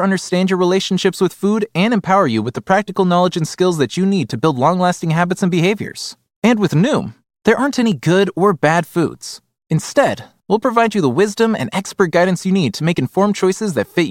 understand your relationships with food and empower you with the practical knowledge and skills that you need to build long lasting habits and behaviors. And with Noom, there aren't any good or bad foods. Instead, We'll provide you the wisdom and expert guidance you need to make informed choices that fit